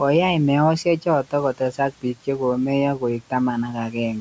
Koyai meoshek choto kotesak biik che ko meeiyo koek taman ak agenge